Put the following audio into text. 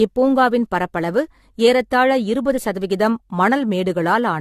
இப்பூங்காவின் பரப்பாளவு ஏறத்தாழ இருபது சதவிகிதம் மணல் மேடுகளால்